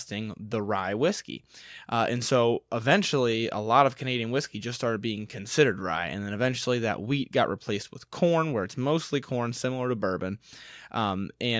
the rye whiskey. Uh, and so eventually, a lot of Canadian whiskey just started being considered rye. And then eventually, that wheat got replaced with corn, where it's mostly corn, similar to bourbon. Um, and